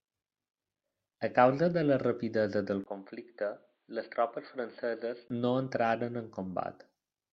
A causa de la rapidesa del conflicte, les tropes franceses no entraren en combat.